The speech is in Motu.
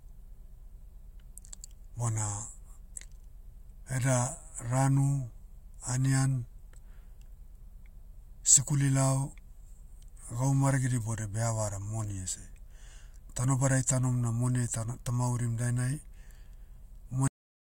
bona, eda ranu, anian, sikuli lao, gau maragidia iboudai behavaram moni ese. Tanobadai tanom na moni ai tano- tamaurim dainai, moni